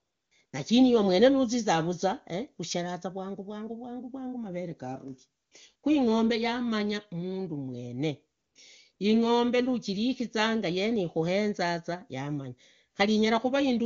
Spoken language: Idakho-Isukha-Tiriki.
indai, khari mbekhu numuriza wanje nivayinjire muhekhu ikavi ya vanavambere shichira ganyorekhanga nunyoli shindu ukhonyekhu wundi ukhavulakhukhonya wundi tawe paka umukhonye khu uvule khulekhaza ive unyangeza